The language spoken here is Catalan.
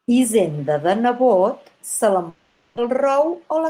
Hisenda de nebot, se l'emporta el rou o l'ha